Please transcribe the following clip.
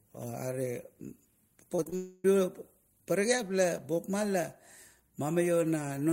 are popot mirio paparakiap la bob ma la mamio nanoara